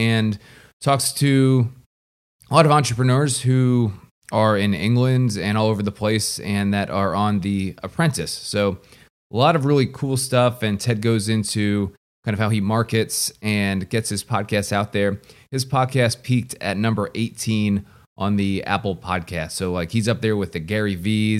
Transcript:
and talks to a lot of entrepreneurs who are in England and all over the place and that are on The Apprentice. So, a lot of really cool stuff. And Ted goes into kind of how he markets and gets his podcast out there. His podcast peaked at number 18 on the Apple podcast. So like he's up there with the Gary V's